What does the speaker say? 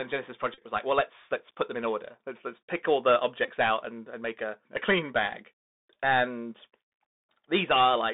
then Genesis Project was like, well, let's let's put them in order. Let's let's pick all the objects out and, and make a, a clean bag. And these are